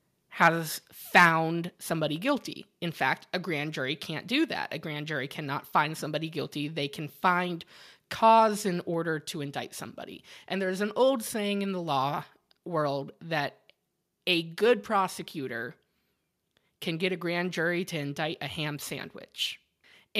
has found somebody guilty. In fact, a grand jury can't do that. A grand jury cannot find somebody guilty. They can find cause in order to indict somebody. And there's an old saying in the law world that a good prosecutor can get a grand jury to indict a ham sandwich.